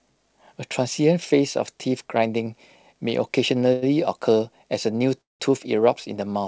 A transient phase of teeth grinding may occasionally occur as A new tooth erupts in the mouth